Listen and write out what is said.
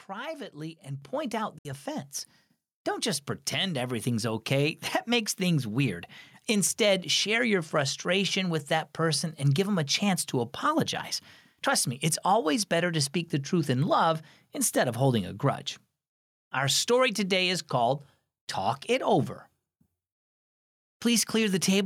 privately and point out offense. Don't just pretend everything's okay. That makes things weird. Instead, share your frustration with that person and give them a chance to apologize. Trust me, it's always better to speak the truth in love instead of holding a grudge. Our story today is called Talk It Over. Please clear the table